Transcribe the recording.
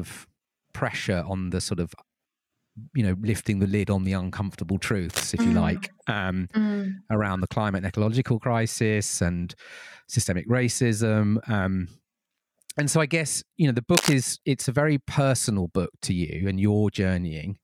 of pressure on the sort of you know lifting the lid on the uncomfortable truths if you mm. like um, mm. around the climate and ecological crisis and systemic racism um, and so i guess you know the book is it's a very personal book to you and your journeying